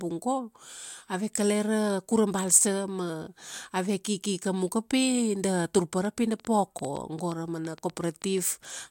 bung go, ave kale ra, kura balsa ma, ave kiki kamuka pi, da tur pa tra pinapoko. Go ra mana coporative,